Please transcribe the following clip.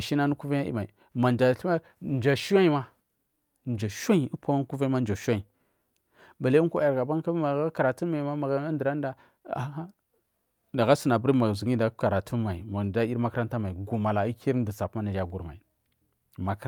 shina anu kurain a imai mji a shuai mji shuai upma kuvai ma mji shuai, balai kwai rafai kuma karatun magu a dur anuda ma maburma zur giyi inda milai makaranta mai gu kwai ukir mji nagum ma makaranta